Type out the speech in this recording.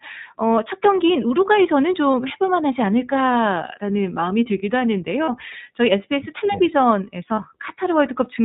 어, 첫 경기인 우루과이전은 좀 해볼만 하지 않을까라는 마음이 들기도 하는데요. 저희 SBS 네. 텔레비전에서 네. 카타르 월드컵